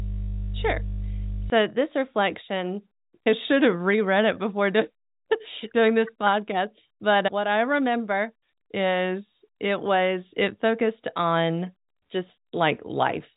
Sure. So, this reflection, I should have reread it before doing doing this podcast. But what I remember is it was, it focused on just like life